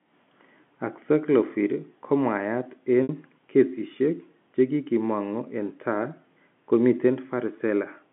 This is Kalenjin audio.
Acyclovir komwaiyaat eng, kesisiek chekikimong'u eng' taa komiten varicella